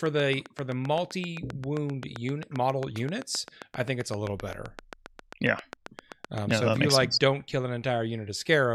for the for the multi wound unit model units, I think it's a little better. Yeah. Um, yeah so if you like sense. don't kill an entire unit of scarabs,